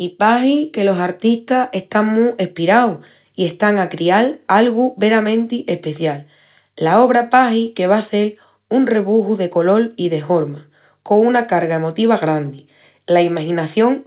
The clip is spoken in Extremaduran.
i pahi que los artistas están mu espiraus i están a crial algu veramenti especial. La obra pahi que va sel un rebuju de colol i de horma, con una carga emotiva grandi. La maginación